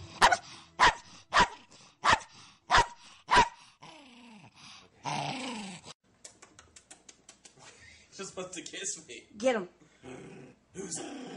just wants to kiss me. Get him. Who's it?